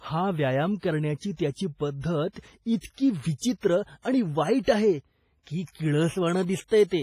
हा व्यायाम करण्याची त्याची पद्धत इतकी विचित्र आणि वाईट आहे की किळसवाणं दिसतंय ते.